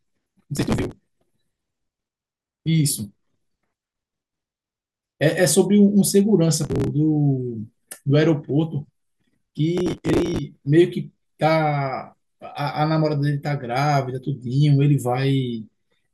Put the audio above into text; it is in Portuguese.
Não sei se tu viu. Isso. É, é sobre um, um segurança, pô, do, do aeroporto, que ele meio que tá. A, a namorada dele tá grávida, tudinho. Ele vai